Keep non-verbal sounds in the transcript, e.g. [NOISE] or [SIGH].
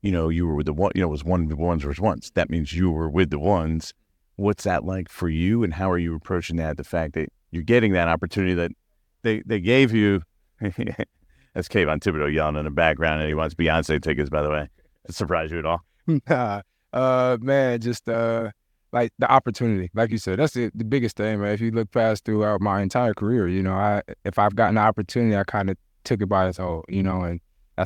you know, you were with the one, you know, it was ones versus once. That means you were with the ones. What's that like for you and how are you approaching that? The fact that you're getting that opportunity that they they gave you [LAUGHS] that's Kayvon Thibodeaux yelling in the background, and he wants Beyonce tickets. By the way, Does surprise you at all? [LAUGHS] Nah, uh, man, just uh, like the opportunity, like you said, that's the, the biggest thing, man. If you look past throughout my entire career, you know, I if I've gotten the opportunity, I kind of took it by its whole, you know, and that's